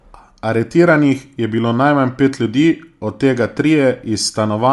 Aretiranih je bilo najmanj pet ljudi, od tega trije iz stanovanja